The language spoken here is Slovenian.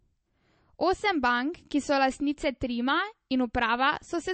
Osem bank, ki so lastnice Trima in uprava so se